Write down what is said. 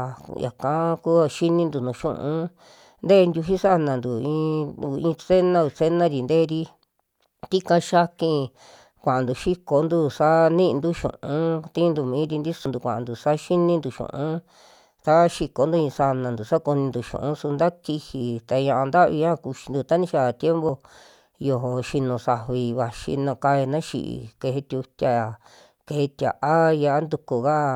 yaka kuua xinintu nuju xiu'u, te'e ntiuyi sanantu i'i tu i'i tesena, uvi tesenari nteeri tika xiaki kuaantu xikontu sa'a niintu xu'un, ti'intu miiri tisontu kuantu sa xinintu xiu'un saa xikontu i'i sanantu sa kunintu xu'un su ta kiji, ta ñaa ntavi ñaja kuxintu, ta nixia tiempo yojo xinu safi vaxi nu kayana xi'i keje tiutia, keje tia'a yia'a ntuku kaa,